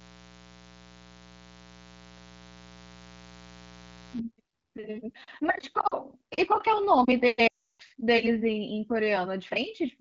Mas qual, e qual que é o nome deles, deles em, em coreano? É diferente? Tipo,